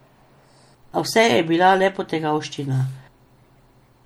A vse je bila le potegavščina.